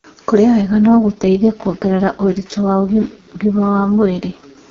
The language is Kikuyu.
Kũrĩa wega no gũteithie kuongerera ũritũ wa ũgima wa mwĩrĩ.